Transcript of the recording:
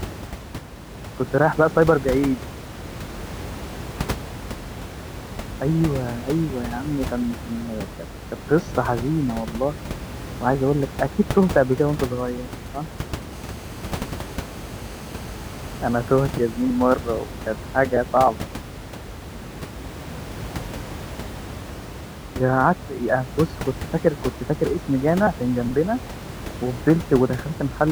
كنت رايح بقى سايبر بعيد ايوه ايوه يا عم كان كان كانت كانت قصه حزينه والله وعايز اقول لك اكيد تهت قبل كده وانت صغير صح انا تهت يا زميلي مره وكانت حاجه صعبه قعدت يعني بص كنت فاكر كنت فاكر اسم جامع كان جنبنا وفضلت ودخلت محل